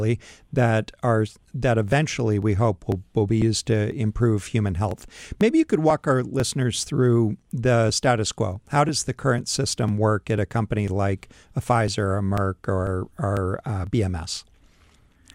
that are that eventually we hope will, will be used to improve human health. Maybe you could walk our listeners through the status quo. How does the current system work at a company like a Pfizer or a Merck or or uh, BMS?